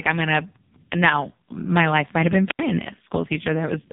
I'm going to, now my life might have been fine as school teacher. That was,